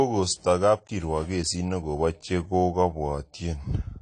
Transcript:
Kokosta kapkirwom kesit nekobo chekokobwotyin